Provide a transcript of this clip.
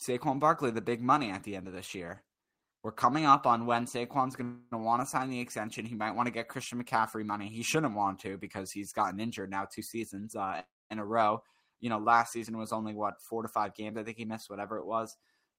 Saquon Barkley the big money at the end of this year? We're coming up on when Saquon's going want to sign the extension. He might want to get Christian McCaffrey money. He shouldn't want to because he's gotten injured now two seasons uh, in a row. You know, last season was only what four to five games. I think he missed whatever it was.